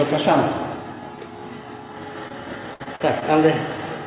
do kaszanki. Tak, ale